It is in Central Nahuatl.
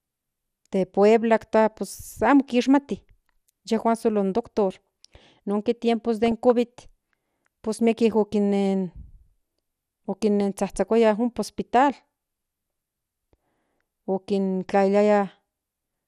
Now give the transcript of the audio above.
de puebla tua puea amo kishmati inyejuan solo in doctor nonke tiempo de covis pues mieke onen kinenzhakuaya ompa in hospital okintlaliliaya